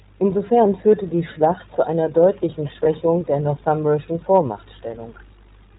Insofern führte die Schlacht zu einer deutlichen Schwächung der northumbrischen Vormachtstellung.